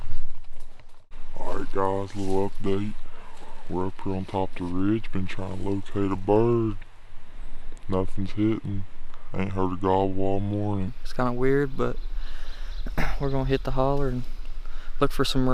Alright guys, little update. We're up here on top of the ridge, been trying to locate a bird. Nothing's hitting. I ain't heard a gobble all morning. It's kind of weird, but we're gonna hit the holler and look for some